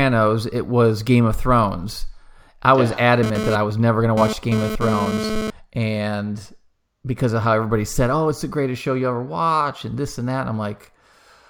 Sopranos, it was Game of Thrones. I was yeah. adamant that I was never going to watch Game of Thrones, and because of how everybody said, "Oh, it's the greatest show you ever watch," and this and that, and I'm like,